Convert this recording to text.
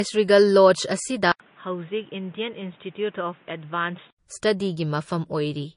Viceregal Lodge ꯑꯁꯤꯗ ꯍꯧꯖꯤꯛ Indian Institute of Advanced ꯁ꯭ꯇꯗꯤꯒꯤ ꯃꯐꯝ ꯑꯣꯏꯔꯤ꯫